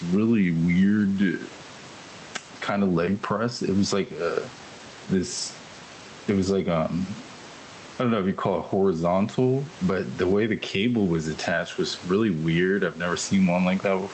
really weird kind of leg press. It was like uh, this. It was like um, I don't know if you call it horizontal, but the way the cable was attached was really weird. I've never seen one like that